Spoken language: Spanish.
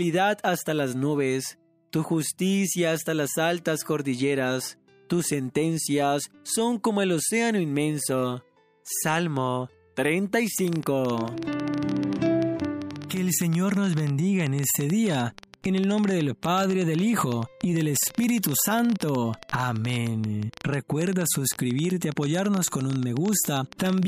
fidelidad hasta las nubes, tu justicia hasta las altas cordilleras, tus sentencias son como el océano inmenso. Salmo 35. Que el Señor nos bendiga en este día, en el nombre del Padre, del Hijo y del Espíritu Santo. Amén. Recuerda suscribirte, apoyarnos con un me gusta, también